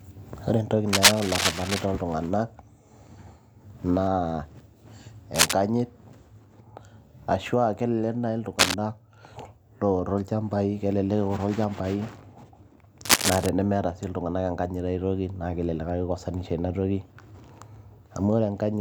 ore entoki nayau ilarrabali toltung'anak naa enkanyit ashua kelelek naaji iltung'anak loorro ilchambai, kelelek eorro ilchambai naa tenemeeta sii iltung'anak enkanyit aitoki naa kelelek ake ikosanisha ina toki amu ore enkanyit